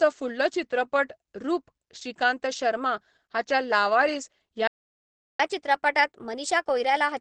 फुडलो चित्रपट रूप श्रीकांत शर्मा हाच्या 'लावारीस' ह्या चित्रपटांत मनीषा कोइराला हांचे